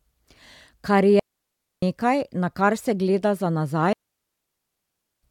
Kariera nekaj, na kar se gleda za nazaj,